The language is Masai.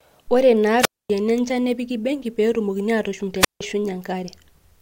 ore naa iropyiani enchann napiki benki pee etumokini aaatushum teneishunye enkare